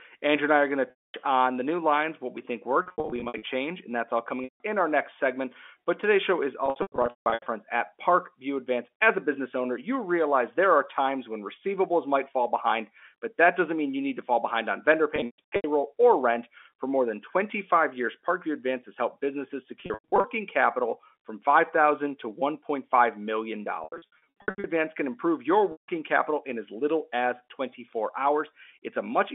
Andrew and I are going to on the new lines, what we think worked, what we might change, and that's all coming in our next segment. But today's show is also brought to you by our friends at Parkview Advance. As a business owner, you realize there are times when receivables might fall behind, but that doesn't mean you need to fall behind on vendor payments, payroll, or rent. For more than 25 years, Parkview Advance has helped businesses secure working capital from 5000 to $1.5 million. Parkview Advance can improve your working capital in as little as 24 hours. It's a much